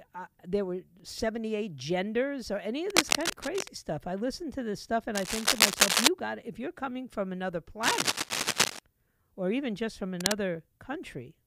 there were 78 genders or any of this kind of crazy stuff. I listen to this stuff and I think to myself, you got it. If you're coming from another planet, or even just from another country